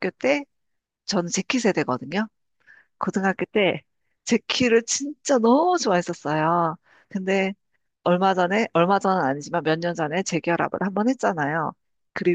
때, 저는 재키 세대거든요. 고등학교 때 제키를 진짜 너무 좋아했었어요. 근데 얼마 전에, 얼마 전은 아니지만 몇 년 전에 재결합을 한 번 했잖아요.